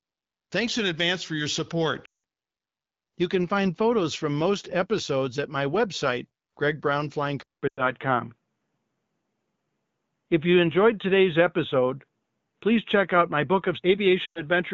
Thanks in advance for your support. You can find photos from most episodes at my website, gregbrownflyingcarpet.com. If you enjoyed today's episode, please check out my book of aviation adventure